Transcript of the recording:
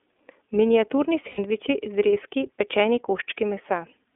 Miniaturni sendviči, zrezki, pečeni koščki mesa.